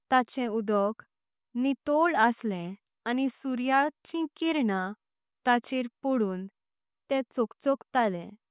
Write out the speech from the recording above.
ताचे। उडोक नितोल्ल असल्लें आनी सुऱ्याचिं किरणां। ताचेर पडून ते चोकचोकतालें